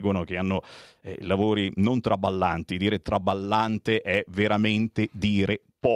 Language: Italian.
seguono, che hanno eh, lavori non traballanti. Dire traballante è veramente dire